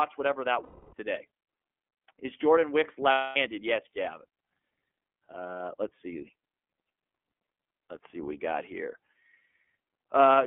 watch whatever that today. Is Jordan Wicks left handed? Yes, Gavin. Uh, let's see. Let's see what we got here. Uh,